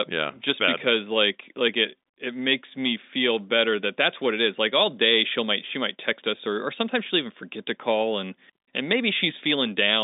up. Yeah, just bad. because like like it it makes me feel better that that's what it is. Like all day, she might she might text us, or or sometimes she'll even forget to call, and and maybe she's feeling down